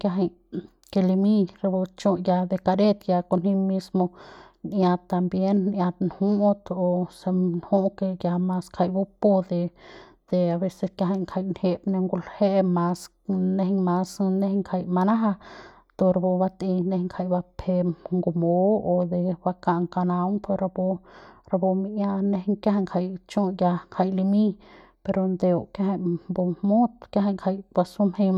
kiajai ke limiñ rapu chu ya re kadet ya kunji mismo n'iat también n'iat nju'u ose nju'u ya mas bupu de de aveces kiajai ngjai njep ne ngulje'e mas nejeiñ mas nejeiñ ngjai manaja tu rapu bat'ei nejeiñ ngjai bapjem ngumu o de baka'am kanaung per rapu rapu mi'ia nejeiñ kiajai ngjai chu ya jai limiñ pero ndeu kiajai mbu mut kiajai pus bumjeiñ